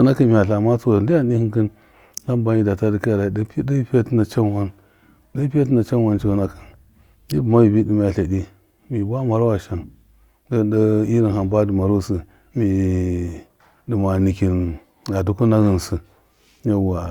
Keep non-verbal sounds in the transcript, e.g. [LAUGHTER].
cɔnakɨn mɨya tlama tsuwai ndyam dɨ kɨkɨn hamba midata dikaya dadɨ ɗe piyatɨna na canwan cɔnakɨn mi bɨma mibi dɨma haɗi mi buwanna mara wa shashanu [HESITATION] irin hambadɨ marusɨ mi dɨma nikin a dukuma ghɨnsɨ yauwa